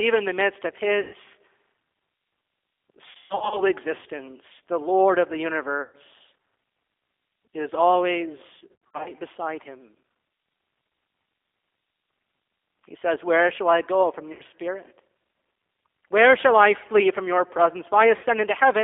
even in the midst of his small existence, the Lord of the universe, is always right beside him. He says, Where shall I go from your spirit? Where shall I flee from your presence? If I ascend into heaven,